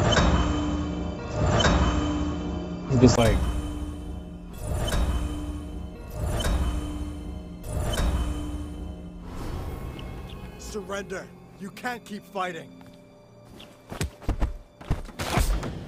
He's just like. Surrender. You can't keep fighting.